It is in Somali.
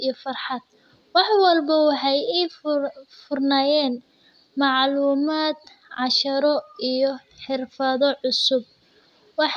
iyo farxad. Wax walbo waxaay ifurnayen maclumad , casharo iyo xirfado cusub,